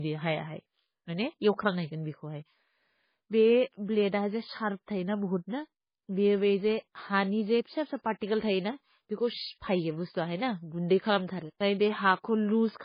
बिअ हैअ है। नने, इओक्रन इकन्द बिको है। भिअ ब्लदेअ हज शर्प् थैन, बोहोत्न। भिअ बिज हा निजेप्सेप्सेप्सेप् पर्तिकल् थैन। भिको श्पैके बुस्त हैन। गुन्देखलम् थर। है बिअ हा कु लूसे